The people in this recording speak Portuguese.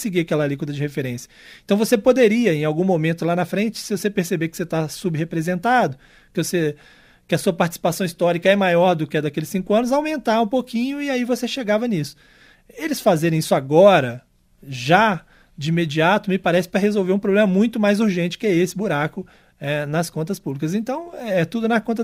seguir aquela alíquota de referência. Então você poderia, em algum momento lá na frente, se você perceber que você está subrepresentado, que você que a sua participação histórica é maior do que a daqueles cinco anos, aumentar um pouquinho e aí você chegava nisso. Eles fazerem isso agora, já de imediato, me parece, para resolver um problema muito mais urgente que é esse buraco é, nas contas públicas. Então, é, é tudo na conta